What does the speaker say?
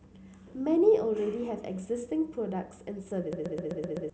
many already have existing products and services